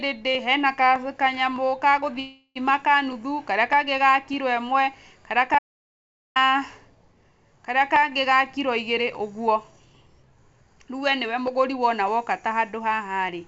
ready hena kanyamũ ga gũthima ka nuthu, karĩa kangĩ ga kiro ĩmwe, karĩa kangĩ ga kiro igĩrĩ, ũguo. Rĩu we nĩwe mũgũri wona woka ta handũ haha rĩ,